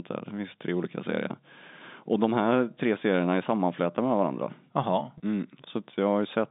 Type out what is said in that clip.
där. Det finns tre olika serier. Och de här tre serierna är sammanflätade med varandra. Aha. Mm. Så jag har ju sett